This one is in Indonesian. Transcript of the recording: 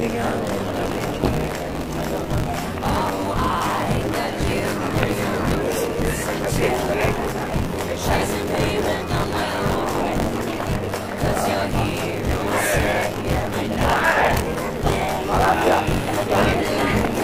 young and alone Oh, I got you Chasing payment on my own Cause you're here to stay every night